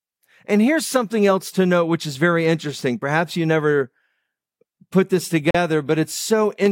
And here's something else to note, which is very interesting. Perhaps you never put this together, but it's so